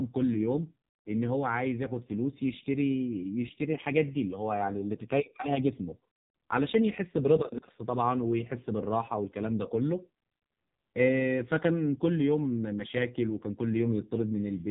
كل يوم ان هو عايز ياخد فلوس يشتري يشتري الحاجات دي اللي هو يعني اللي تكيف عليها جسمه علشان يحس برضا النفس طبعا ويحس بالراحة والكلام ده كله آه، فكان كل يوم مشاكل وكان كل يوم يطرد من